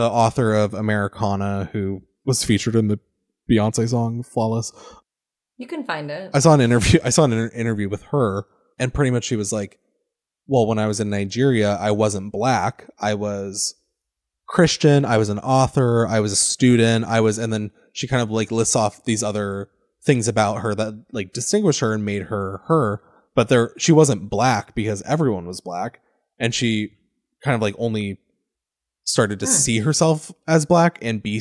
author of Americanah, who was featured in the Beyonce song "Flawless." You can find it. I saw an interview. I saw an inter- interview with her, and pretty much she was like, "Well, when I was in Nigeria, I wasn't black. I was Christian. I was an author. I was a student. I was." And then she kind of like lists off these other things about her that like distinguish her and made her her. But there, she wasn't black because everyone was black, and she kind of like only started to hmm. see herself as black and be